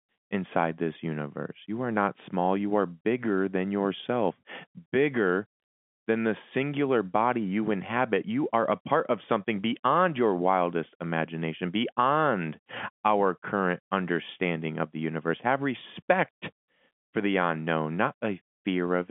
inside this universe. You are not small, you are bigger than yourself, bigger than the singular body you inhabit. You are a part of something beyond your wildest imagination, beyond our current understanding of the universe. Have respect for the unknown, not a fear of